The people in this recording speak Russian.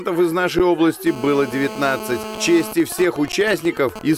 из нашей области было 19. В чести всех участников, из